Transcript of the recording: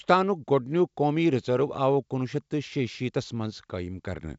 ہِنٛدوستانُك گۄڈنِیك قومی رِزرٕو آو کُنۄہ شیتھ تہٕ شیشیٖتھ تھس منٛز قٲیِم کرنہٕ۔